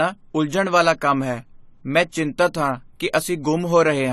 ਉਲਝਣ ਵਾਲਾ ਕੰਮ ਹੈ। ਮੈਂ ਚਿੰਤਤ ਹਾਂ ਕਿ ਅਸੀਂ ਗੁੰਮ ਹੋ ਰਹੇ